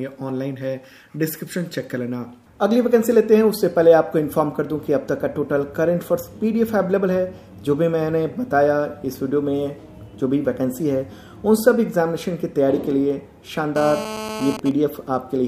online है description check कर लेना अगली वैकेंसी लेते हैं उससे पहले आपको इन्फॉर्म कर दूं कि अब तक का total current first PDF available है जो भी मैंने बताया इस वीडियो में जो भी वैकेंसी है उन सब एग्जामिनेशन की तैयारी के लिए शानदार ये पी आपके लिए